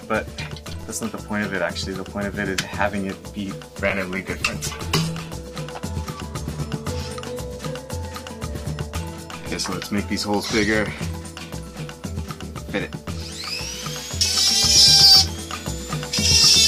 but that's not the point of it actually. The point of it is having it be randomly different. Okay, so let's make these holes bigger it.